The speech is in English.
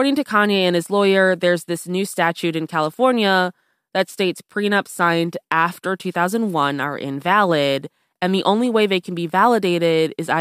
to Kanye and his lawyer, there's this new statute in California that states prenups signed after 2001 are invalid. And the only way they can be validated is